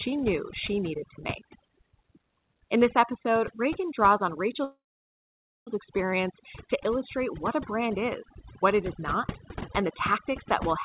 she knew she needed to make. In this episode, Reagan draws on Rachel's experience to illustrate what a brand is, what it is not, and the tactics that will